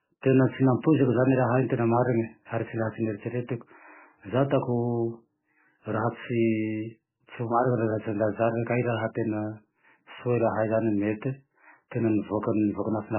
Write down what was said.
Tena tsy nampoiziko zane raha e tena marina, ary raha tsy nieritreretiko, zaho ataoko raha tsy tsy ho amarine na tsy hajarizary kay raha tena soa raha iny zane, mete tena nivoaky, nivoaky nahafinaritsy